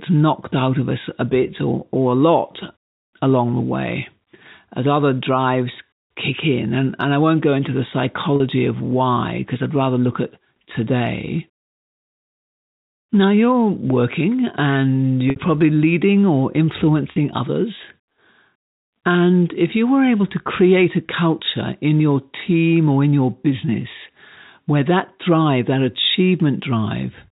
knocked out of us a bit or, or a lot along the way as other drives kick in. And, and I won't go into the psychology of why, because I'd rather look at today. Now you're working and you're probably leading or influencing others. And if you were able to create a culture in your team or in your business where that drive, that achievement drive,